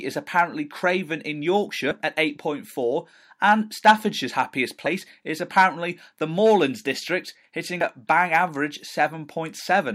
is apparently Craven in Yorkshire at 8.4, and Staffordshire's happiest place is apparently the Moorlands district, hitting a bang average 7.7.